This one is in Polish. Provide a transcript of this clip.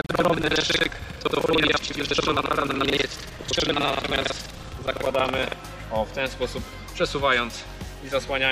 drobny deszczyk, to folia przeciwdeszczowa naprawdę nam nie jest potrzebna, natomiast zakładamy o, w ten sposób, przesuwając i zasłaniając